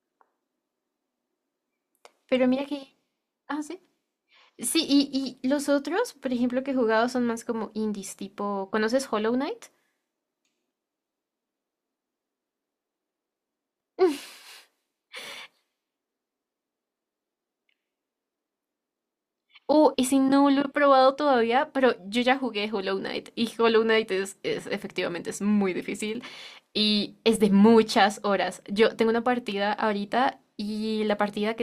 Pero mira que. Ah, sí. Sí, y, y los otros, por ejemplo, que he jugado son más como indies, tipo. ¿Conoces Hollow Knight? Oh, ese no lo he probado todavía, pero yo ya jugué Hollow Knight y Hollow Knight es, es- efectivamente es muy difícil y es de muchas horas. Yo tengo una partida ahorita y la partida que